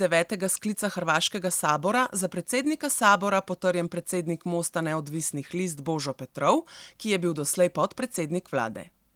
devetega sklica hrvaškega sabora za predsednika sabora potrjen predsednik Mosta neodvisnih list Božo Petrov, ki je bil doslej podpredsednik vlade.